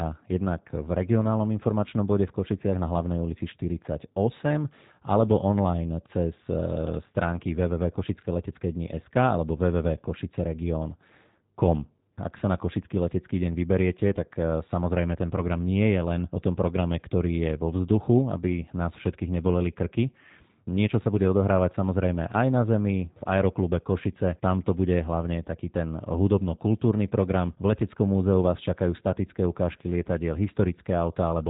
jednak v regionálnom informačnom bode v Košiciach na hlavnej ulici 48 alebo online cez eh, stránky www.košickeleteckedni.sk alebo www.košiceregion.com. Ak sa na Košický letecký deň vyberiete, tak eh, samozrejme ten program nie je len o tom programe, ktorý je vo vzduchu, aby nás všetkých neboleli krky, Niečo sa bude odohrávať samozrejme aj na Zemi, v Aeroklube Košice, tam to bude hlavne taký ten hudobno-kultúrny program. V Leteckom múzeu vás čakajú statické ukážky lietadiel, historické auta alebo